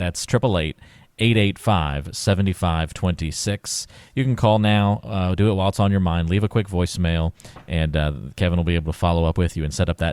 That's 888 885 7526. You can call now, uh, do it while it's on your mind, leave a quick voicemail, and uh, Kevin will be able to follow up with you and set up that